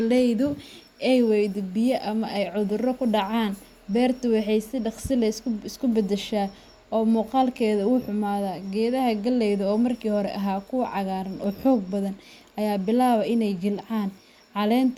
galleyda ay waaydo biyo ama ay cudurro ku dhacaan, beertu waxay si dhaqso leh isu bedeshaa oo muuqaalkeedu wuu xumaadaa. Geedaha galleyda oo markii hore ahaa kuwo cagaaran oo xoog badan ayaa bilaaba inay jilcaan, caleentooda